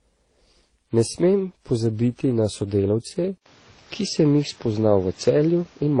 Ne smem pozabiti na sodelavce, ki sem jih spoznal v Celju in